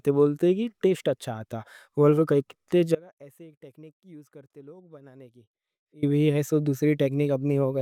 بولتے ہیں کہ ٹیسٹ اچھا آتا۔ کتے سو دوسری ٹیکنک اپنی ہو